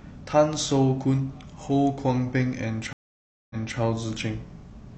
Tan Soo Khoon Ho Kwon Ping and Chao Tzee Cheng